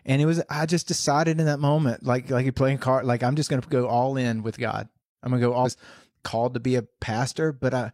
And it was I just decided in that moment, like like you're playing card, like I'm just gonna go all in with God. I'm gonna go all was called to be a pastor, but I